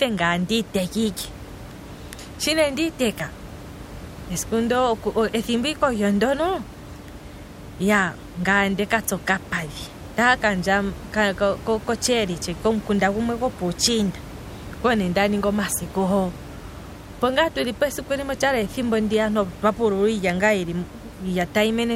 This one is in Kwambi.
ngaye ondiiteka ike, shi nee ndiiteka, ethimbo ike olyo ndono, iyaa, ngaye ondeka tsa okapadhi, ondaha kaandja, ko- ko- kotsheeli tshe komukunda gumwe gopuutshinda, okonee ndaningi omasiku hoo, opo ngaa tulipo esiku limwe. otshali ethimbo nee ndiya opo twa pulila iilya tayi mene